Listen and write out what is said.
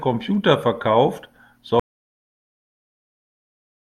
Computer verkauft, sollte